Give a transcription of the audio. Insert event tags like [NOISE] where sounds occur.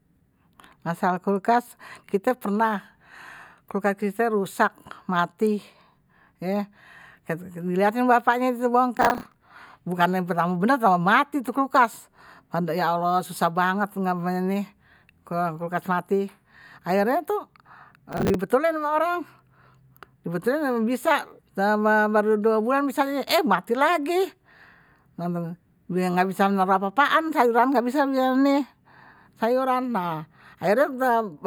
Masalah kulkas kite pernah kulkas kite rusak mati ye, [HESITATION] dilihatin ama bapaknye [HESITATION] dibongkar, bukannye tambah bener tambahan mati tuh kulkas, ya allah susah banget ga punya [HESITATION] kulkas mati, akhirye tuh dibetulin ama orang, dibetulin bisa udah dua bulan bisanye eh mati lagi [HESITATION] ga bisa naro apa apaan, sayuran [HESITATION] nah akhirnye